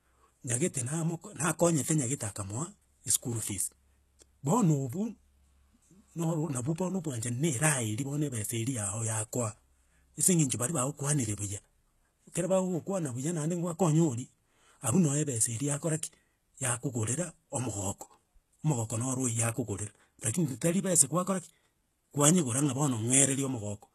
nyagete namo nakonyete nyagete akamoa, eschool fees. Bono obwo, noro nabu bono obwanchani na eraha eria bono ebesa eria yago yakoa, ase eng'encho baria bagokwanire buya, ekero bagokwana buya, naende gwakonya oria, abwo noe ebesa eria yakora ki, yakogorera omogoko, omogoko noro oywo akogorera. Rakini- ni tari besa gwakora ki, kwanyegora ng'a bono ng'eereri omogoko,